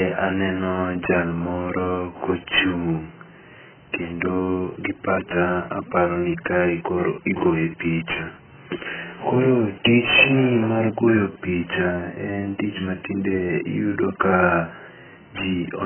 aneno jalmoro kochung' kendo gi pacha aparoni kae koro igoye picha, koro tijni mar goyo picha en tich matinde iyudo ka ji